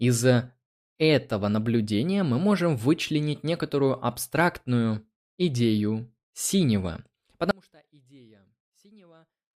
Из этого наблюдения мы можем вычленить некоторую абстрактную идею синего. Потому